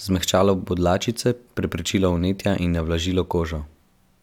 Zmehčalo bo dlačice, preprečilo vnetja in navlažilo kožo.